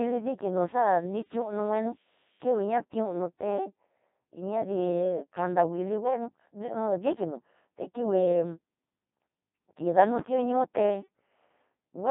nguili dikinró xa'a ni tión no nguenó kió na tión noté ña dii kanda nguili nguenó nondikinó dekingué, kidanió ti'ó niuté kua